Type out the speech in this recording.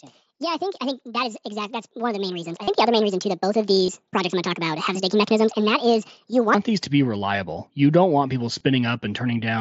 yeah i think i think that is exact that's one of the main reasons i think the other main reason too that both of these projects i'm going to talk about have staking mechanisms and that is you want these to be reliable. You don't want people spinning up and turning down